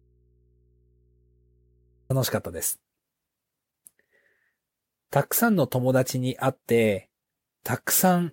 か楽しかったです。たくさんの友達に会って、たくさん